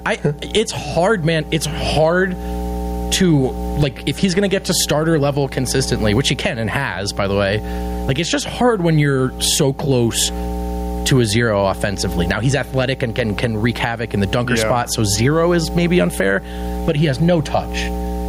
I. It's hard, man. It's hard to like if he's gonna get to starter level consistently, which he can and has, by the way. Like it's just hard when you're so close to a zero offensively. Now he's athletic and can can wreak havoc in the dunker yeah. spot, so zero is maybe unfair, but he has no touch.